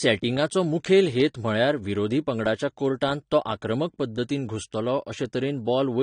सॅटिंगाचो मुखेल हेत म्हळ्यार विरोधी पंगडाच्या कोर्टांत तो आक्रमक पद्दतीन घुसतलो अशे तरेन बॉल